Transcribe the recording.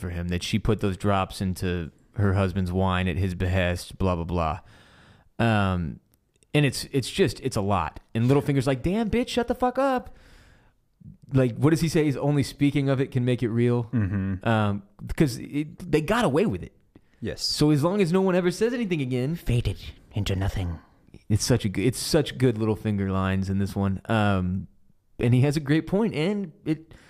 for him, that she put those drops into her husband's wine at his behest, blah, blah, blah. Um, and it's it's just it's a lot. And Littlefinger's like, damn bitch, shut the fuck up. Like, what does he say? He's only speaking of it can make it real. Mm-hmm. Um, because they got away with it. Yes. So as long as no one ever says anything again, faded into nothing. It's such a good, it's such good Littlefinger lines in this one. Um, and he has a great point, and it,